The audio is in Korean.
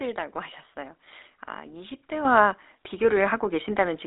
힘들다고 하셨어요. 아, 20대와 비교를 하고 계신다면